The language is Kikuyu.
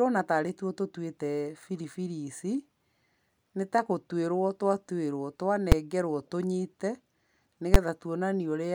ndirona tarĩ two tũtuĩte biribiri ici, nĩ tagũtuĩrwo twa tuĩrwo twanengerwo tũnyite, nĩgetha tuonanie ũrĩa